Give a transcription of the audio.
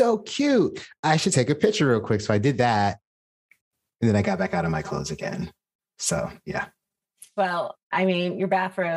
so cute! I should take a picture real quick." So I did that, and then I got back out of my clothes again. So yeah. Well, I mean, your bathrobe